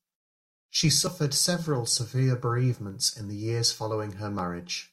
She suffered several severe bereavements in the years following her marriage.